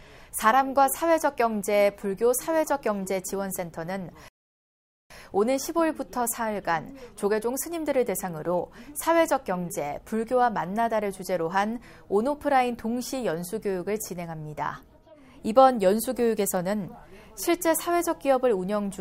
사람과 사회적 경제 불교 사회적 경제 지원센터는 오는 15일부터 4일간 조계종 스님들을 대상으로 사회적 경제 불교와 만나다를 주제로 한 온오프라인 동시 연수 교육을 진행합니다. 이번 연수 교육에서는 실제 사회적 기업을 운영